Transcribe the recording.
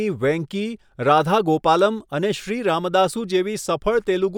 'વેંકી', 'રાધા ગોપાલમ' અને 'શ્રી રામદાસુ' જેવી સફળ તેલુગુ